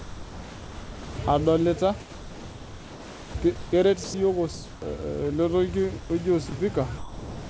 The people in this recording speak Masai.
adolita, keret sii yook ale toki oji osipika .